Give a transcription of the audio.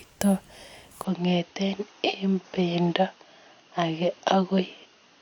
kongete ebendo age agoi